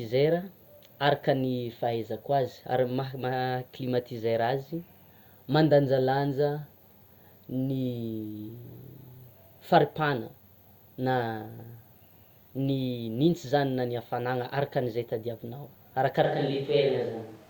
araka ny fahaizako azy ary maha climatiseur azy, mandanjalanja ny faripahana na ny gnintsy zany na ny hafanana arakan' izay tadiavinao; arakaraka anle toerana zany.